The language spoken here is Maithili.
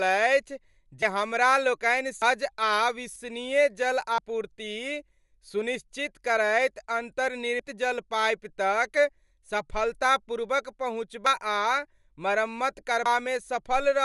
अछि जे हमरा लोकनि सहज आ विश्वसनीय जल आपूर्ति सुनिश्चित करैत अन्तर्निर्मित जल पाइप तक सफलतापूर्वक पहुँचबा आ मरम्मत करबामे सफल